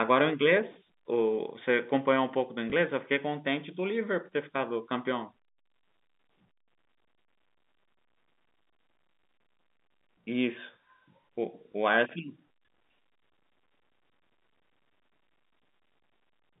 agora o inglês, o- você acompanhou um pouco do inglês? Eu fiquei contente do Liverpool ter ficado campeão. Isso. O, o Arsenal.